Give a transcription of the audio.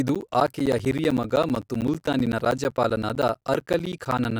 ಇದು ಆಕೆಯ ಹಿರಿಯ ಮಗ ಮತ್ತು ಮುಲ್ತಾನಿನ ರಾಜ್ಯಪಾಲನಾದ ಅರ್ಕಲೀ ಖಾನನನ್ನು